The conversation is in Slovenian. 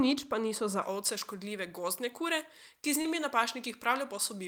nič pa niso za ovce škodljive gozdne kure, ki z njimi na pašnikih prav lepo sobivajo.